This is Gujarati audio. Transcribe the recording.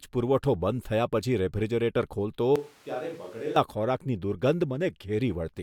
પુરવઠો બંધ થયા પછી રેફ્રિજરેટર ખોલતો, ત્યારે બગડેલા ખોરાકની દુર્ગંધ મને ઘેરી વળતી.